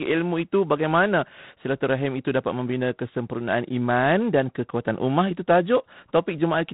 ilmu itu bagaimana silaturahim itu dapat membina kesempurnaan iman dan kekuatan ummah itu tajuk topik Jumaat